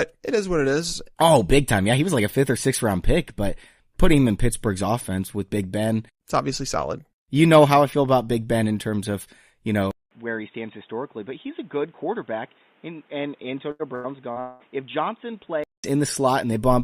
it is what it is. Oh, big time. Yeah, he was like a fifth or sixth round pick, but putting him in Pittsburgh's offense with Big Ben. It's obviously solid. You know how I feel about Big Ben in terms of you know, where he stands historically, but he's a good quarterback and, and Antonio Brown's gone. If Johnson plays in the slot and they bump